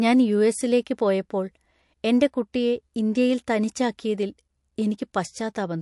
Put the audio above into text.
ഞാൻ യു.എസി.ലേക്ക് പോയപ്പോൾ എന്‍റെ കുട്ടിയെ ഇന്ത്യയിൽ തനിച്ചാക്കിയതിൽ എനിക്ക് പശ്ചാത്താപം